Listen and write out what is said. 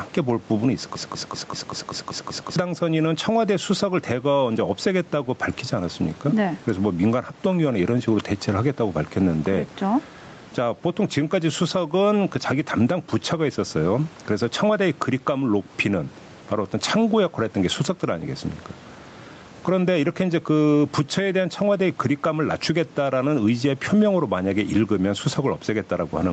함께 볼 부분이 있을 것 당선인은 청와대 수석을 대거 이제 없애겠다고 밝히지 않았습니까? 네. 그래서 뭐 민간 합동위원회 이런 식으로 대체를 하겠다고 밝혔는데 그렇죠. 자, 보통 지금까지 수석은 그 자기 담당 부처가 있었어요. 그래서 청와대의 그립감을 높이는 바로 어떤 창구 역할을 했던 게 수석들 아니겠습니까? 그런데 이렇게 이제 그 부처에 대한 청와대의 그립감을 낮추겠다라는 의지의 표명으로 만약에 읽으면 수석을 없애겠다라고 하는